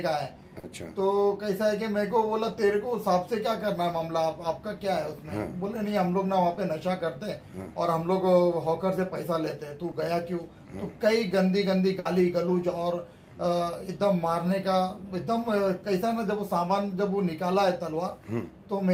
का है अच्छा तो कैसा है कि मेरे को बोला तेरे को साहब से क्या करना है मामला आप, आपका क्या है उसमें हाँ। बोले नहीं हम लोग ना वहाँ पे नशा करते हैं हाँ। और हम लोग हॉकर से पैसा लेते हैं तू गया क्यों हाँ। तो कई गंदी गंदी गाली गलूज और एकदम मारने का एकदम कैसा ना जब वो सामान जब वो निकाला है तलवार हम्म। तो